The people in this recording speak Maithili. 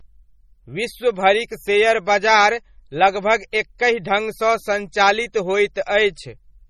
विश्व भरिक शेयर बजार लगभग एकहि ढङ्गसँ सञ्चालित होइत अछि।